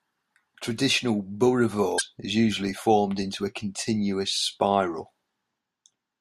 Traditional boerewors is usually formed into a continuous spiral.